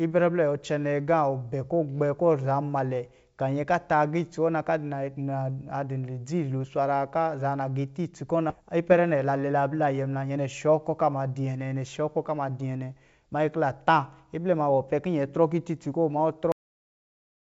Ipɛrɛ blɛ ɔ cɛnɛ agā ɔ bɛ kɔ gbɛ kɔ zanmalɛ. ka nyɛ ka tagii itsi wɔ na ka di na-na-a di lidzi lo swaraa ka a zaa na giitā itsi kɔ na, ipɛrɛ nɛ, la lɛla abli la yɛ muna. Nyɛ shɔɔ kɔ ka ma di nyɛ nɛ, nyɛ shɔɔ kɔ ka ma di nyɛ nɛ, manyi ki la tā, iblɛ ma, wɔ pɛ ki nyɛ trɔ agiiti itsi bɔ, ma ɔ trɔ